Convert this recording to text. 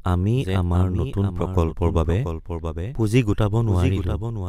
যে আমি আমাৰ নতুন প্ৰকল্পৰ বাবে পুঁজি গোটাব